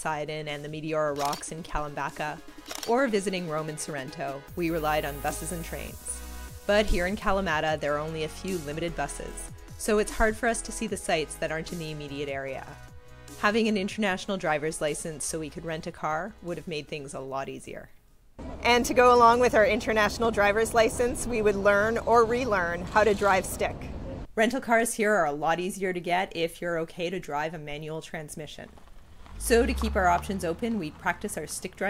Poseidon, and the Meteora Rocks in Kalambaka, or visiting Rome and Sorrento, we relied on buses and trains. But here in Kalamata, there are only a few limited buses, so it's hard for us to see the sites that aren't in the immediate area. Having an international driver's license so we could rent a car would have made things a lot easier. And to go along with our international driver's license, we would learn or relearn how to drive stick. Rental cars here are a lot easier to get if you're okay to drive a manual transmission. So to keep our options open, we'd practice our stick driving